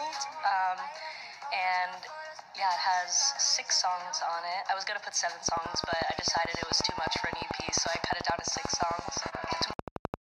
um, and yeah, it has six songs on it. I was gonna put seven songs, but I decided it was too much for an EP, so I cut it down to six songs.